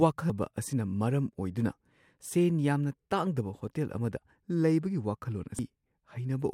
ꯋꯥꯈꯜ ꯋꯥꯕ ꯑꯁꯤꯅ ꯃꯔꯝ ꯑꯣꯏꯗꯨꯅ ꯁꯦꯟ ꯌꯥꯝꯅ ꯇꯥꯡꯗꯕ ꯍꯣꯇꯦꯜ ꯑꯃꯗ ꯂꯩꯕꯒꯤ ꯋꯥꯈꯜꯂꯣꯟ ꯑꯩ ꯍꯩꯅꯕ